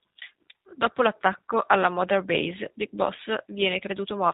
Dopo l'attacco alla Mother Base, Big Boss viene creduto morto